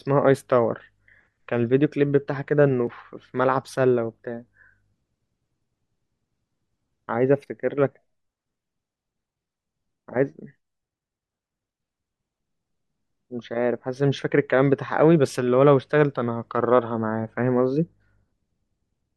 اسمها ايس تاور كان الفيديو كليب بتاعها كده انه في في ملعب سلة وبتاع عايز افتكر لك عايز مش عارف حاسس مش فاكر الكلام بتاعها قوي بس اللي هو لو اشتغلت انا هكررها معاه فاهم قصدي